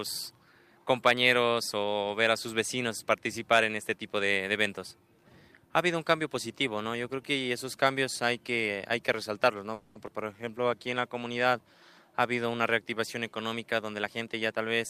compañeros o ver a sus vecinos participar en este tipo de, eventos. Ha habido un cambio positivo, ¿no? Yo creo que esos cambios hay que, hay que resaltarlos, ¿no? Porque, por ejemplo, aquí en la comunidad ha habido una reactivación económica donde la gente ya tal vez